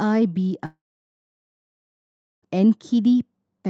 I B and Kiddy